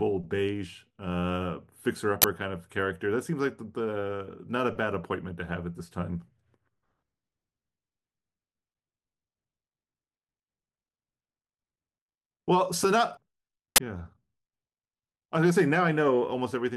beige uh fixer-upper kind of character. That seems like the, the not a bad appointment to have at this time. Well, so not yeah. I was gonna say now I know almost everything